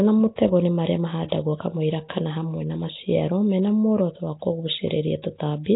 ma mũtego nĩ maria mahandagwo kamũira kana hamwe na na maciaro mena mworoto wa kũgucĩrĩria tũtambi